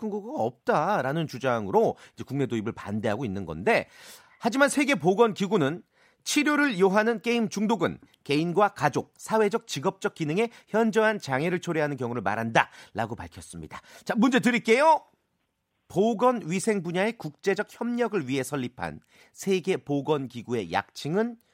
근거가 없다라는 주장으로 국내 도입을 반대하고 있는 건데 하지만 세계보건기구는 치료를 요하는 게임 중독은 개인과 가족, 사회적, 직업적 기능에 현저한 장애를 초래하는 경우를 말한다. 라고 밝혔습니다. 자, 문제 드릴게요. 보건위생 분야의 국제적 협력을 위해 설립한 세계보건기구의 약칭은